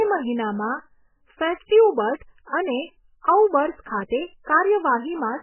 મહિનામાં ફેસ્ટ્યુબર્ટ અને ઔબર્સ ખાતે કાર્યવાહીમાં